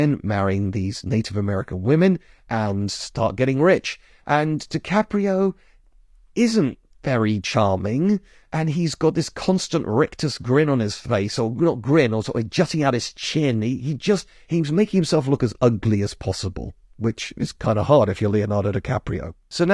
men marrying these Native American women and start getting rich. And DiCaprio isn't very charming. And he's got this constant rictus grin on his face, or not grin, or sort of jutting out his chin. He, he just, he's making himself look as ugly as possible which is kind of hard if you're Leonardo DiCaprio. So now